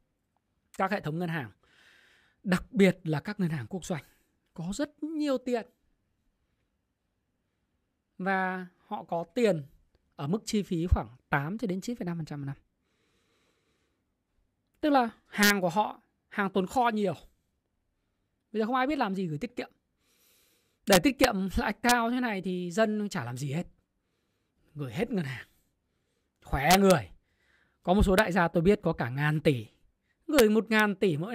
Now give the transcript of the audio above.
các hệ thống ngân hàng đặc biệt là các ngân hàng quốc doanh có rất nhiều tiền và họ có tiền ở mức chi phí khoảng 8 cho đến 9,5% một năm. Tức là hàng của họ, hàng tồn kho nhiều. Bây giờ không ai biết làm gì gửi tiết kiệm. Để tiết kiệm lại cao thế này thì dân chả làm gì hết. Gửi hết ngân hàng khỏe người có một số đại gia tôi biết có cả ngàn tỷ người một ngàn tỷ mỗi